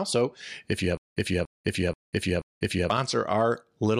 So if you have sponsor our little